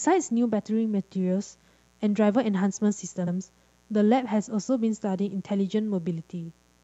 besides new battery materials and driver enhancement systems the lab has also been studying intelligent mobility